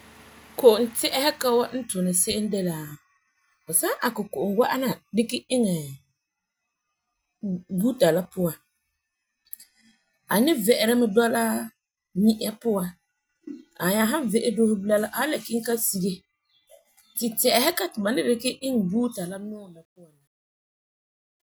Ko'om tɛ'ɛsega n tuni se'em de la fu san ankɛ ko'om la wa'ana dikɛ iŋɛ boota la puan a ni ve'era me dɔla mia puan, a nya han vea doose bilam la a le kiŋɛ ta sige ti tɛ'ɛsega la ti ba ni dikɛ iŋɛ boota la nɔɔri la puan la. Ti tɛ'ɛsega